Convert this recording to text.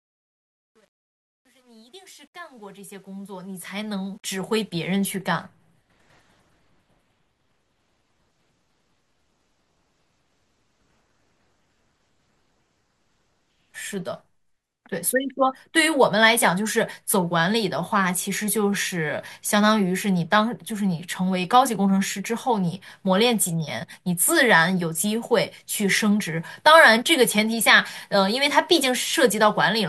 对，就是你一定是干过这些工作，你才能指挥别人去干。是的。对，所以说对于我们来讲，就是走管理的话，其实就是相当于是你当，就是你成为高级工程师之后，你磨练几年，你自然有机会去升职。当然，这个前提下，呃，因为它毕竟涉及到管理了